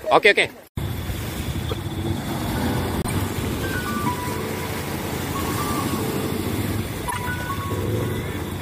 oke oke